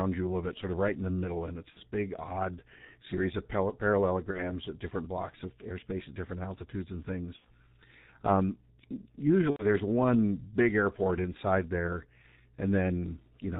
jewel of it, sort of right in the middle, and it's big odd series of parallelograms at different blocks of airspace at different altitudes and things. Um, usually, there's one big airport inside there, and then you know